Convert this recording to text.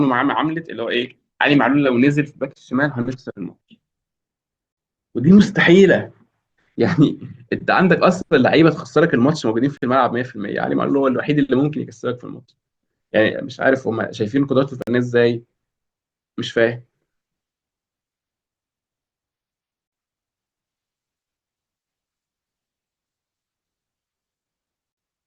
معاه معاملة اللي هو ايه علي معلول لو نزل في باك الشمال هنخسر الماتش ودي مستحيلة يعني انت عندك اصلا لعيبة تخسرك الماتش موجودين في الملعب 100% علي معلول هو الوحيد اللي ممكن يكسبك في الماتش يعني مش عارف هم شايفين قدراته الفنية ازاي مش فاهم